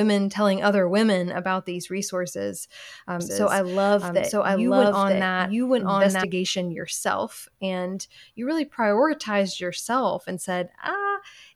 women telling other women about these resources. Um, so I love that you went on that investigation yourself and you really prioritized yourself and said, ah,